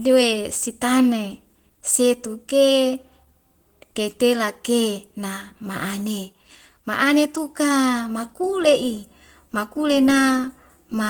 duwe sitane setu ke, kaitelake na ma`ane, ma ane tuka makule'e makulena ma